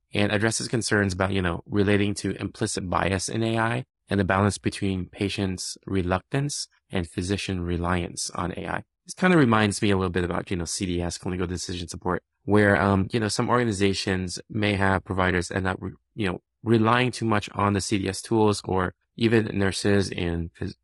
and addresses concerns about you know relating to implicit bias in AI and the balance between patients' reluctance and physician reliance on AI. This kind of reminds me a little bit about you know CDS clinical decision support, where um, you know some organizations may have providers end up you know relying too much on the CDS tools or even nurses and phys-